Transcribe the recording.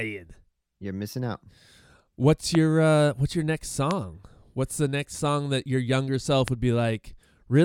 saying. You're missing out. What's your uh what's your next song? What's the next song that your younger self would be like, "Really?